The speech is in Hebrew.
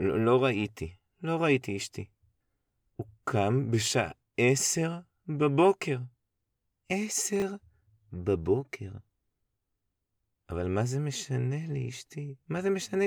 לא, לא ראיתי, לא ראיתי אשתי. הוא קם בשעה עשר בבוקר. עשר בבוקר. אבל מה זה משנה לי, אשתי? מה זה משנה